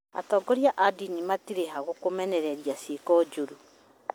atongoria a ndini marĩho kũmenereria ciĩko njũru